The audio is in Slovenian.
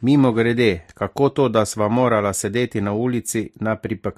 Mimogrede, kako to, da sva morala sedeti na ulici, na